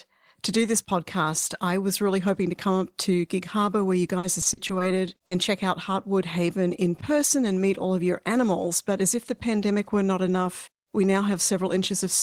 to do this podcast, I was really hoping to come up to Gig Harbor, where you guys are situated, and check out Heartwood Haven in person and meet all of your animals. But as if the pandemic were not enough, we now have several inches of